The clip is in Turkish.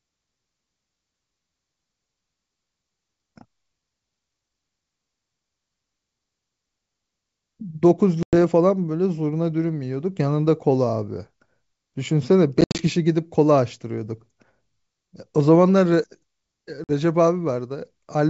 dokuz liraya falan böyle zurna dürüm yiyorduk. Yanında kola abi. Düşünsene 5 kişi gidip kola açtırıyorduk. O zamanlar Recep abi vardı.